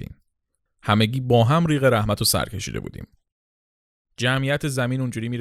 همگی با هم ریغ رحمت و سرکشیده بودیم جمعیت زمین اونجوری